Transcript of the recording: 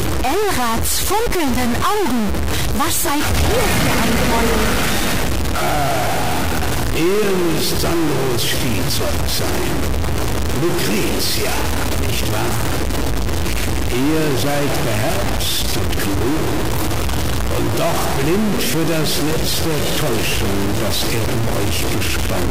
Schatz funkelnden Augen. Was seid ihr für ein Gräuel? Ah, ihr müsst Sandros Spielzeug sein. Lucretia, nicht wahr? Ihr seid beherzt und klug und doch blind für das Netz der Täuschung, das er um euch gesponnen